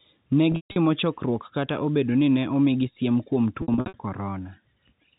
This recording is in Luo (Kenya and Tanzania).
Ne gitimo chokruok kata obedo ni ne omigi siem kuom tuo mar corona.